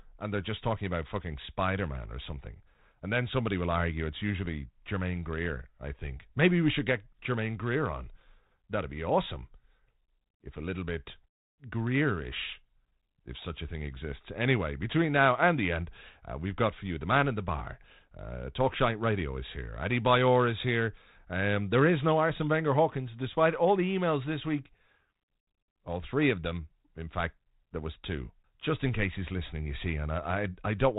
they're just talking about fucking Spider Man or something. And then somebody will argue it's usually Germaine Greer. I think maybe we should get Germaine Greer on. That'd be awesome, if a little bit Greerish, if such a thing exists. Anyway, between now and the end, uh, we've got for you the man in the bar. Uh, Talkshite Radio is here. Adebayor is here. Um, there is no Arsene Wenger Hawkins, despite all the emails this week. All three of them, in fact, there was two. Just in case he's listening, you see, and I, I, I don't